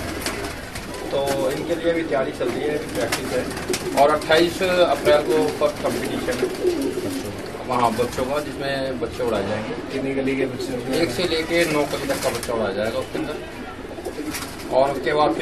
तो इनके लिए भी तैयारी चल रही है प्रैक्टिस है और 28 अप्रैल को फर्स्ट कंपटीशन वहाँ बच्चों का जिसमें बच्चे उड़ाए जाएंगे कितनी गली के बच्चे एक से लेके नौ गली तक का बच्चा उड़ाया जाएगा उसके अंदर और उसके बाद